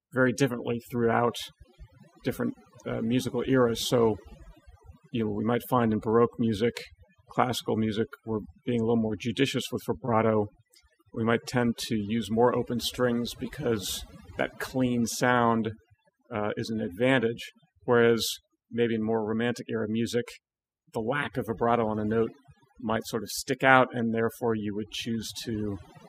very differently throughout different uh, musical eras. So, you know, we might find in Baroque music, classical music, we're being a little more judicious with vibrato. We might tend to use more open strings because that clean sound uh, is an advantage. Whereas maybe in more romantic era music, the lack of vibrato on a note might sort of stick out, and therefore you would choose to